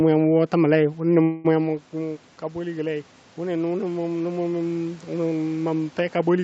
mɔ ya ya mʊ wo təmo lei, wʊnɨ nə mɔ mu ka boligɔ lei fe ka boligɔle